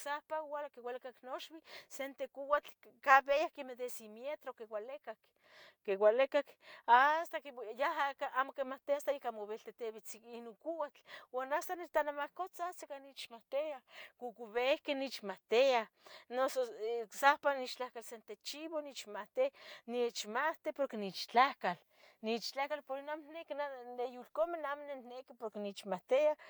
ocsahpa ualahque oquiualicac noxuiu, sente couatl ca beyi quemeh de si mietro ocualicac, oquiualicac hasta quibi yaha amo quimohtia ¡haasta! ica quimobiltihtibitz ino couatl, ua neh ¡hasta nima tanimahcotzahtzic ua nechmohtia!. Cocubehqueh nechmohtiah, noso ic sahpa nechtlahcal sente chivo nechmahtia, nechmahti porque nichtlahcal, nechtlahcal pero ni amo niqui de yulcame nih amo nihniqui porque nechmohtia,